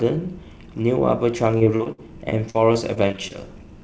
Garden New Upper Changi Road and Forest Adventure